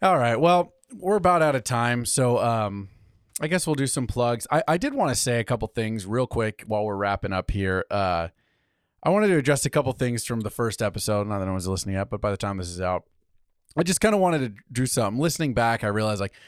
All right, well, we're about out of time, so um, I guess we'll do some plugs. I, I did want to say a couple things real quick while we're wrapping up here. Uh, I wanted to address a couple things from the first episode. Not that anyone's listening yet, but by the time this is out, I just kind of wanted to do something. Listening back, I realized like